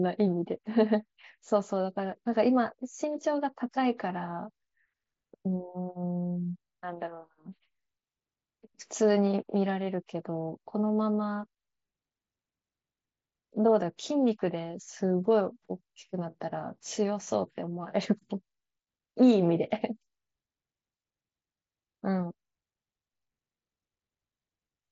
な意味で。そうそう。だから、なんか今、身長が高いから、うーん、なんだろうな。普通に見られるけど、このまま、どうだろう、筋肉ですごい大きくなったら強そうって思われる。いい意味で。うん。